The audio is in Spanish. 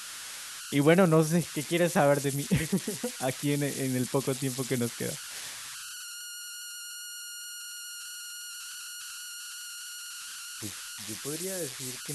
Y bueno, no sé, ¿qué quieres saber de mí aquí en, e- en el poco tiempo que nos queda? Pues yo podría decir que